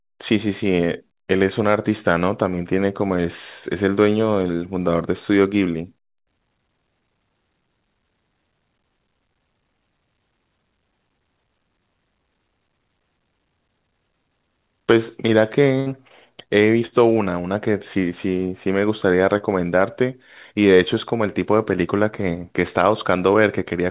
sí, sí, sí. eh, Él es un artista, ¿no? También tiene como es, es el dueño, el fundador de Estudio Ghibli. Pues mira que he visto una, una que sí, sí, sí me gustaría recomendarte y de hecho es como el tipo de película que, que estaba buscando ver, que quería